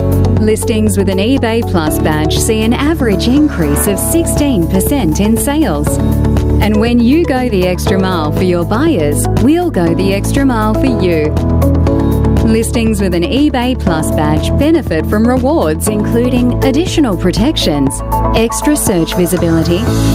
Listings with an eBay Plus badge see an average increase of 16% in sales. And when you go the extra mile for your buyers, we'll go the extra mile for you. Listings with an eBay Plus badge benefit from rewards including additional protections, extra search visibility,